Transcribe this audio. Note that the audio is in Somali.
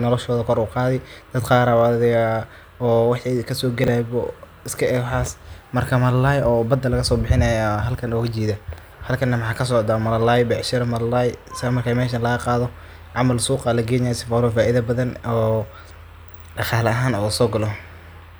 nolashodha koor uqadhi daad qaar aya waxi kasogalay iska eeh waxas. Marka malalay oo baada lagasobixinay aa halkan loga jeeda, halkaan na waxa kasocda malalay bacshara malalay sa marka lagqadho camal suga aa lagenayan sifa oo faidha badhan oo daqala ahaan oo gasogalo